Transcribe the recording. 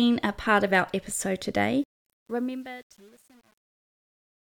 a part of our episode today. Remember to listen in again tomorrow